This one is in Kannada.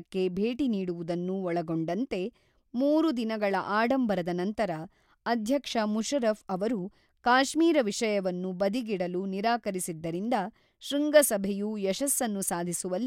ಭೇಟಿ ನೀಡುವುದನ್ನು ಒಳಗೊಂಡಂತೆ ಮೂರು ದಿನಗಳ ಆಡಂಬರದ ನಂತರ, ಅಧ್ಯಕ್ಷ ಮುಷರಫ್ ಅವರು ಕಾಶ್ಮೀರ ವಿಷಯವನ್ನು ಬದಿಗಿಡಲು ನಿರಾಕರಿಸಿದ್ದರಿಂದ ಶೃಂಗಸಭೆಯು ಯಶಸ್ಸನ್ನು ಸಾಧಿಸುವಲ್ಲಿ